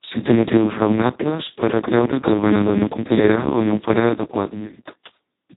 Si té motius raonables per a creure que el venedor no complirà o no ho farà adequadament.